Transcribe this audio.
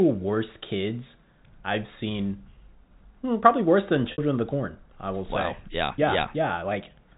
worst kids I've seen, hmm, probably worse than Children of the Corn. I will say. Wow. Yeah, yeah, yeah, yeah. Like